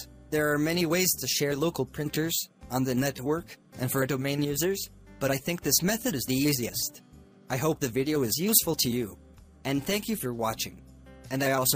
there are many ways to share local printers, on the network, and for domain users, but I think this method is the easiest. I hope the video is useful to you. And thank you for watching. And I also